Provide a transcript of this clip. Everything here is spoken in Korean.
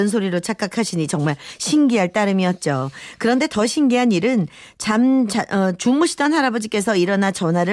소리로 착각하시니 정말 신기할 따름이었죠. 그런데 더 신기한 일은 잠 자, 어, 주무시던 할아버지께서 일어나 전화를